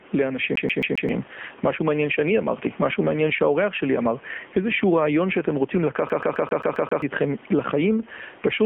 לאנשים אחרים. משהו מעניין שאני אמרתי, משהו מעניין שהאורח שלי אמר, איזשהו רעיון שאתם רוצים לקחת איתכם לחיים, פשוט